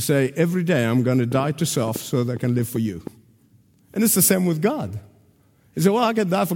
say, every day I'm going to die to self so that I can live for you. And it's the same with God. You say, well, I can die for